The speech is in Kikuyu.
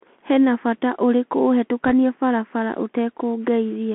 he na bata ũrĩkũ ũhetũkanie barabara ũtekũngeithia.